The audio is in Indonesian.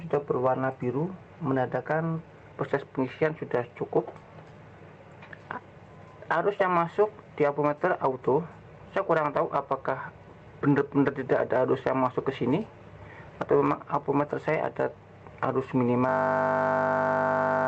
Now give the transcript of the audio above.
sudah berwarna biru menandakan proses pengisian sudah cukup arus yang masuk di meter auto saya kurang tahu apakah benar-benar tidak ada arus yang masuk ke sini atau memang meter saya ada arus minimal